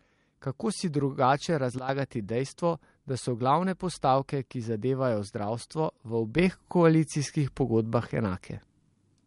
Kako si drugače razlagati dejstvo, da so glavne postavke, ki zadevajo zdravstvo, v obeh koalicijskih pogodbah enake?